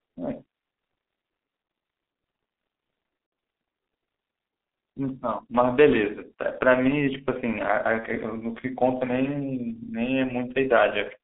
É, Então, mas beleza. Tá, Pra mim, tipo assim, a, a, eu- no que conta nem, nem é muita idade, é tipo,